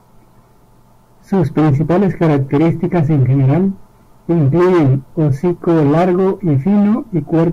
Sus principales características en general, incluyen hocico largo y fino y cuerpo